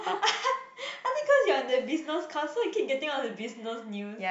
I think cause you are in the business course so you keep getting all the business news